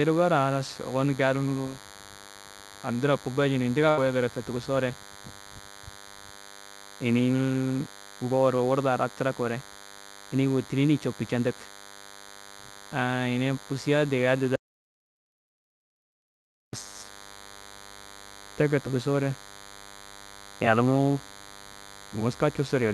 Teru bara halas ogon kei ar unnu addira kubbeji ni dîga goyiŋgire ke tigisoore. Inii boor wurda raktira ko re ini wôtirii ni côpu cendig. A iniya pûsiya dîgiya digi dîidaa Halas te ke tigisoore yalimuu muska cussur